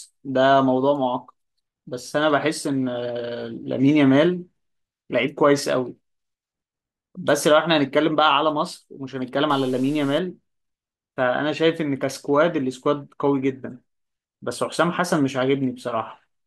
ده موضوع معقد بس انا بحس ان آه، لامين يامال لعيب كويس قوي بس لو احنا هنتكلم بقى على مصر ومش هنتكلم على لامين يامال فانا شايف ان كسكواد السكواد قوي جدا بس حسام حسن مش عاجبني بصراحة